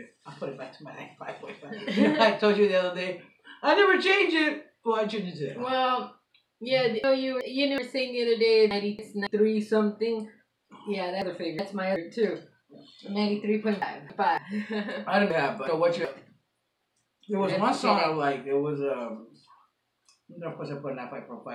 it. I put it back to my 95.5. I told you the other day I never change it. Well, I change it. Well, yeah, you know, you were saying the other day it's 93 something. Yeah, that's my other favorite too. 93.5. I don't know what you have, but there was that's one song I liked. It was, um, of course, I put an F5.5